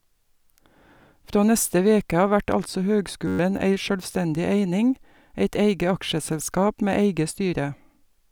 Frå neste veke av vert altså høgskulen ei sjølvstendig eining , eit eige aksjeselskap med eige styre.